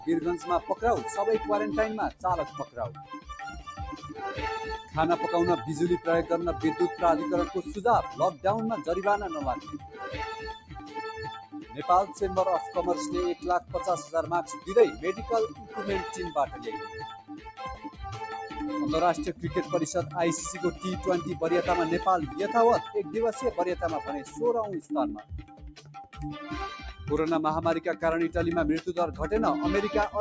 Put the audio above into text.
वीरगन्जमा पक्राउ सबै क्वारेन्टाइनमा चालक पक्राउ खाना पकाउन बिजुली प्रयोग गर्न विद्युत प्राधिकरणको सुझाव लकडाउनमा जरिवाना नलाग्ने नेपाल चेम्बर अफ कमर्सले एक लाख पचास हजार मार्क्स दिँदै मेडिकल इक्विपमेन्ट चिनबाट ल्याइने अन्तर्राष्ट्रिय क्रिकेट परिषद आइसिसीको टी ट्वेन्टी वरियतामा नेपाल यथावत एक दिवसीय वरियतामा भने सोह्रौँ स्थानमा कोरोना महामारीका कारण इटलीमा मृत्युदर घटेन अमेरिका